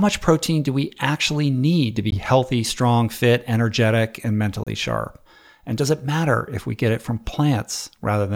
much protein do we actually need to be healthy, strong, fit, energetic, and mentally sharp? And does it matter if we get it from plants rather